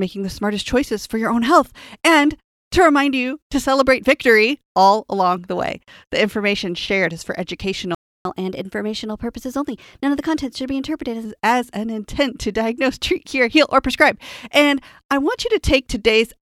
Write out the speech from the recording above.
making the smartest choices for your own health, and to remind you to celebrate victory all along the way. The information shared is for educational and informational purposes only. None of the content should be interpreted as, as, an intent to diagnose, treat, cure, heal, or prescribe. And I want you to take today's